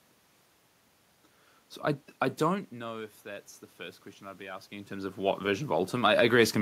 So I I don't know if that's the first question I'd be asking in terms of what version of Oldhim. I, I agree it's gonna